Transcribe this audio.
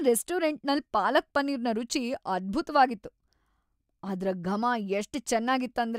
Restaurant ನಲ್ ಪಾಲಕ್ ಪನೀರ್ನ ರುಚಿ ಅದ್ಬುತವಾಗಿತ್. ಅದ್ರ ಗಮ ಎಷ್ಟ್ ಚೆನ್ನಾಗಿತ್ ಅಂದ್ರೆ